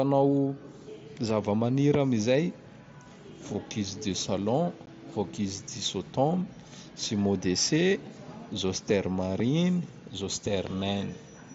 naho zava-maniry amizay: focuse de salon, focuse dissôtôme, simôdesé, zôstere mariny, zôstère reine!